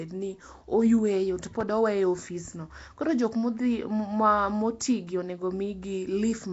obedni oyweyo topod oweye e ofisno. Koro jokma otii gi onego omigi leave